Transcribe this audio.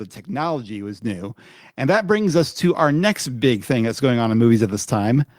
the technology was new. And that brings us to our next big thing that's going on in movies at this time,